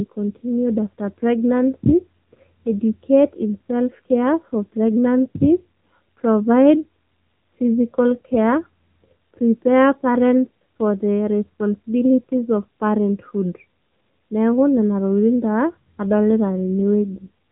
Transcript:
continued after pregnancy, educate in self care for pregnancy , provide physical care ,prepare parents for their responsibilities of parenthood. Neeku nena tokitin taa adolita tene wueji.